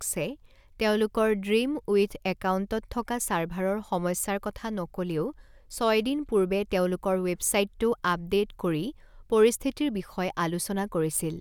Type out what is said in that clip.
ৱৰ্কছে তেওঁলোকৰ ড্ৰিমউইডথ একাউণ্টত থকা চাৰ্ভাৰৰ সমস্যাৰ কথা নক'লেও ছয় দিন পূৰ্বে তেওঁলোকৰ ৱেবছাইটটো আপডেট কৰি পৰিস্থিতিৰ বিষয়ে আলোচনা কৰিছিল।